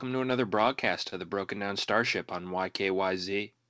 to another broadcast of the Broken Down Starship on YKYZ.